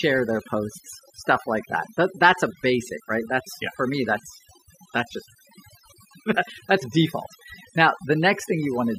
share their posts, stuff like that. that that's a basic, right? That's yeah. for me. That's that's just that's default. Now, the next thing you want to